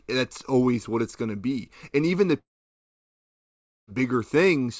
that's always what it's going to be. And even the bigger things,